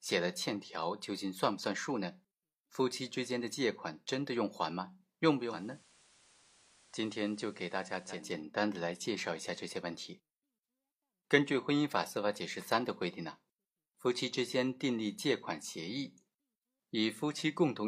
写的欠条究竟算不算数呢？夫妻之间的借款真的用还吗？用不用还呢？今天就给大家简单的来介绍一下这些问题。根据《婚姻法司法解释三》的规定呢，夫妻之间订立借款协议。以夫妻共同